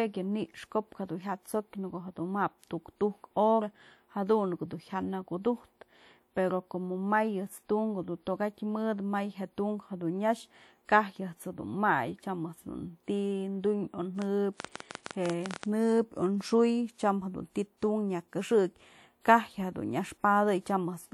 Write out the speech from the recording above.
Juek yë ni'ix ko'op jadun jya t'sokyë në ko'o jedun mabë tuktuk hora, jadun nak jya nakudujtë pero como may ëjt's tunkë tokatyë mëdë, may je'e tunk jedun nyax, kajyë ëjt's jedun may tyam ëjt's jedun ti'i dun o jëbyë, je'e jëbyë o xu'uy tyam jedun ti'i tunk nya këxëk kajyë dun nyaxpadëy tyam ëjt's